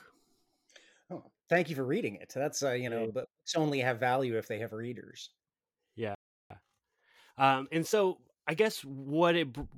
Oh, thank you for reading it. That's uh, you know, but books only have value if they have readers. Yeah, um, and so I guess what it